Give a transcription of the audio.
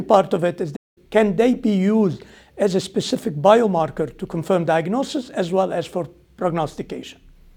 part of it is that can they be used as a specific biomarker to confirm diagnosis as well as for prognostication?